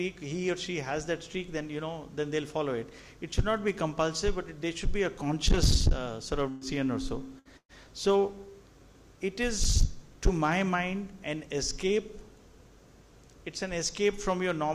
he or she has that streak then you know then they'll follow it it should not be compulsive but it, there should be a conscious uh, sort of decision or so so it is to my mind an escape it's an escape from your normal